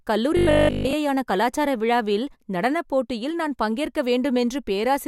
கல்லூரிகளுக்கிடையேயான கலாசார விழாவில் நடனப் போட்டியில் நான் பங்கேற்க வேண்டும் என்று பேராசிரியர்